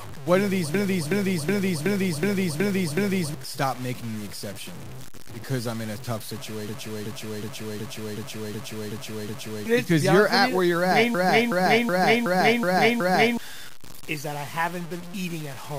One the of these way. stop making the exception because I'm in a tough situation. what it is because you're at where you're at. Main is that I haven't been eating at